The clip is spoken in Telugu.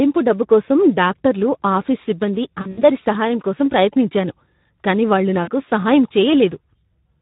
చెల్లింపు డబ్బు కోసం డాక్టర్లు, ఆఫీస్ సిబ్బంది అందరి సహాయం కోసం ప్రయత్నించాను. కానీ వాళ్ళు నాకు సహాయం చేయలేదు.